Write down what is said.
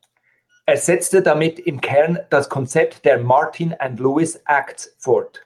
Er setzte damit im Kern das Konzept der "Martin-&-Lewis"-Acts fort.